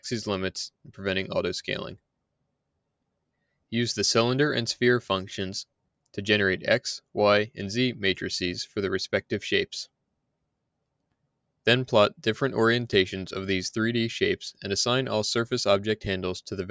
axes limits and preventing autoscaling. Use the cylinder and sphere functions to generate X, Y, and Z matrices for the respective shapes. Then plot different orientations of these 3D shapes and assign all surface object handles to the